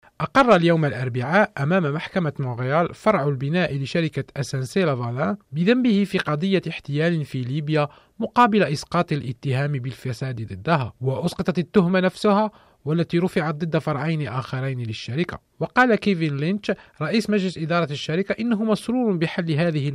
أقر اليوم الأربعاء أمام محكمة مونريال فرع البناء لشركة أسانسي فالان بذنبه في قضية احتيال في ليبيا مقابل إسقاط الاتهام بالفساد ضدها وأسقطت التهمة نفسها والتي رفعت ضد فرعين آخرين للشركة وقال كيفين لينش رئيس مجلس إدارة الشركة إنه مسرور بحل هذه